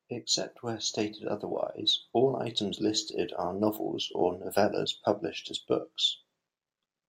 Except where stated otherwise, all items listed are novels or novellas published as books.